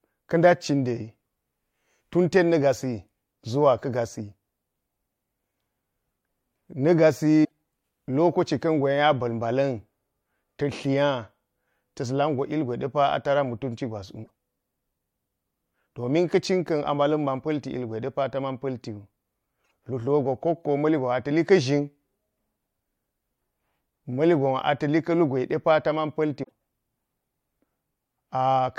Ka̱ ndat cin dai, tum tet na gasi ʒuwa ka̱ gasi – na̱ gasi lokaci ka̱n gwe nya mbal mbala̱n tas tliya ta̱s lakgo ilgwe de pa a tara mutunci gwas wu. domin ka̱ cin ka̱n a mbala̱n man palti ilgwe de pa ta man palti wu. Lu tlo wugo kokko – ma̱li gon wo ata̱ li ka̱ ʒhin, ma̱li gon ata̱ li ka lu gwe de pa ta man pa̱l ti a